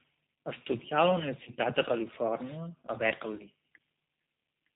Estudià a la Universitat de Califòrnia a Berkeley.